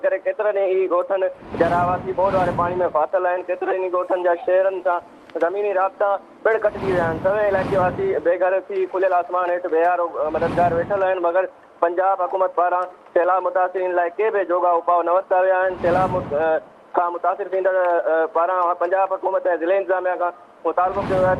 करे केतिरनि ई ॻोठनि जा रहवासी ॿोॾ वारे पाणी में फाथल आहिनि केतिरनि ई ॻोठनि शहर शहरनि ज़मीनी राब्ता पिणु कटिजी विया आहिनि सभई वासी बेघर थी खुले आसमान हेठ बेहारो मददगार वेठल आहिनि मगर पंजाब हुकूमत पारां सैलाब मुतासिर लाइ के बि जोगा उपाव न वरिता विया आहिनि सैलाब खां मुतासिर थींदड़ पारां पंजाब हुकूमत ऐं ज़िले इंतिज़ामिया खां मुतालबो कयो आहे